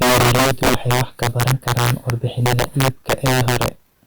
Beeraleydu waxay wax ka baran karaan warbixinnada iibka ee hore.